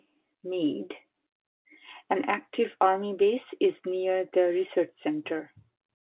Meade, an active Army base, is near the research center.